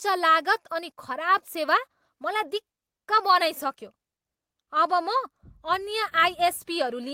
लागत अनि खराब सेवा मलाई दिक्क बनाइसक्यो। अब म अन्य आइएसपीहरू